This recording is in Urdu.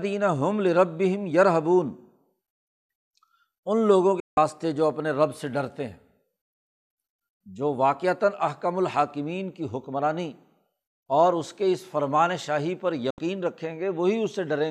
دین ہم لب ہم یرحبون ان لوگوں کے واسطے جو اپنے رب سے ڈرتے ہیں جو واقعتاً احکم الحاکمین کی حکمرانی اور اس کے اس فرمان شاہی پر یقین رکھیں گے وہی اس سے ڈریں